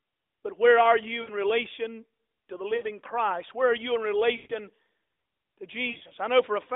But where are you in relation to the living Christ? Where are you in relation to Jesus? I know for a